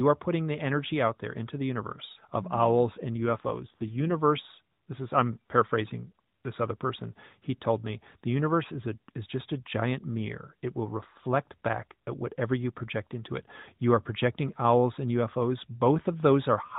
you are putting the energy out there into the universe of mm-hmm. owls and ufos the universe this is i'm paraphrasing this other person, he told me, the universe is a is just a giant mirror. It will reflect back at whatever you project into it. You are projecting owls and UFOs. Both of those are